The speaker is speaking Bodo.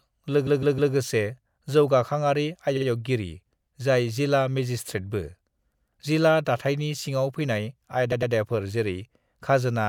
लोगोसे जौगाखांआरि आय'गगिरि जाय जिला मेजिसथ्रेथबो, जिला दाथायनि सिङाव फैनाय आयदाफोर जेरै खाजोना,